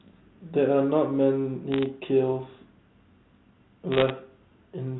there are not many kilns left in